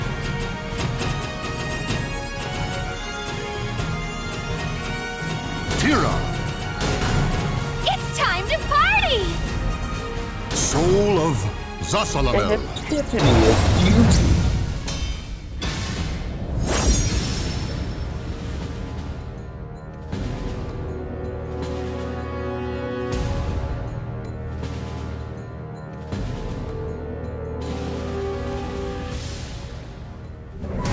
Tira! It's time to party! Soul of Zasalamel. epiphany of beauty.